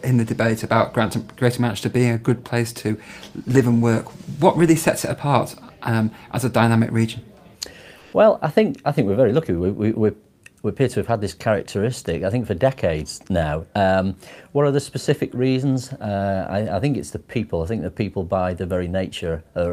in the debate about Greater Manchester being a good place to live and work. What really sets it apart um, as a dynamic region? Well, I think I think we're very lucky. We, we, we appear to have had this characteristic, I think, for decades now. Um, what are the specific reasons? Uh, I, I, think it's the people. I think the people, by their very nature, are